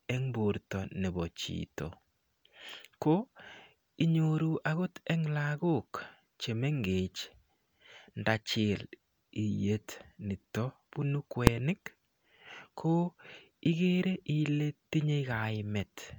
eng borta nebo chito ko inyoru akot eng lakok chemengech ndachil iyet nito bunu kwenik ko igere ile tinyei kaimet